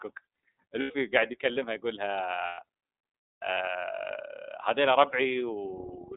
هانكوك لوفي قاعد يكلمها يقول لها آه هذيل ربعي ولازم